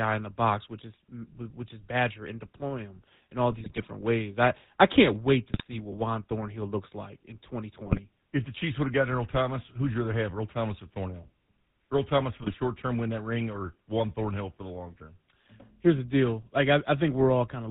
guy in the box, which is which is Badger, and deploy him in all these different ways. I, I can't wait to see what Juan Thornhill looks like in 2020. If the Chiefs would have gotten Earl Thomas, who'd you rather have, Earl Thomas or Thornhill? Earl Thomas for the short term, win that ring, or Juan Thornhill for the long term? Here's the deal. Like I, I think we're all kind of